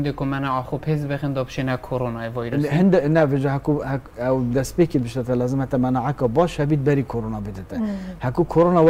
هنده که مناعه خوب هز بخن دابشه نه کرونا ویروس هنده نه وجه هکو او دست بکید بشه لازم هتا مناعه که باش هبید بري كورونا بدتا هكو كورونا